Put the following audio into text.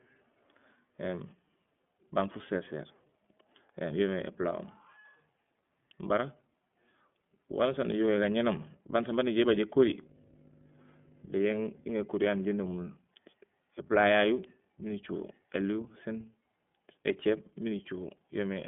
éém baan fuséséér éém yoomé éplahoom. Baré wanusaan nijogé gañénoom, banusaam baan ijahé ibaaj ékori, bejoow iñaar ékori yayu nijoow inomuul épla yayu miin icoho éluuw sén écééb miin icoho yoomé